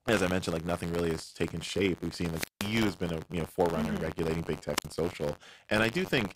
as I mentioned, like nothing really has taken shape. We've seen EU has been a you know forerunner mm-hmm. regulating big tech and social, and I do think